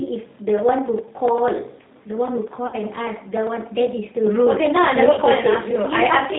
if the one who call the one who call and ask that one that is the rule no need to say you ask